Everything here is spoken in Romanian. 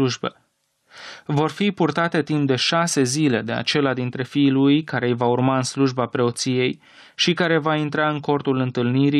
slujbă. Vor fi purtate timp de șase zile de acela dintre fiii lui care îi va urma în slujba preoției și care va intra în cortul întâlnirii